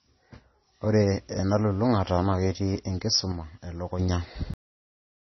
Ore ena telulungata naa ketii enkisuma elukunya(empisha e CT